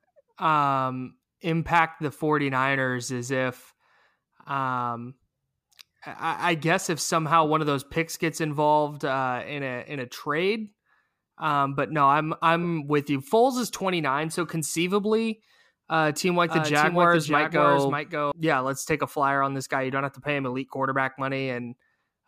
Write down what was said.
um, impact the 49ers is if, um, I, I guess if somehow one of those picks gets involved uh, in a in a trade, um, but no, I'm I'm with you. Foles is 29, so conceivably, a uh, team like the Jaguars might go, yeah, let's take a flyer on this guy. You don't have to pay him elite quarterback money, and